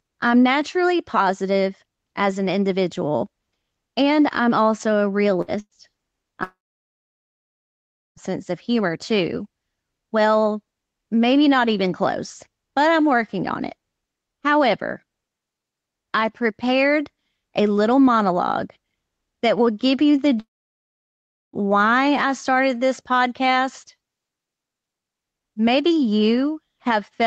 I'm naturally positive as an individual, and I'm also a realist. sense of humor, too. Well, maybe not even close, but I'm working on it. However, I prepared a little monologue that will give you the why I started this podcast. Maybe you have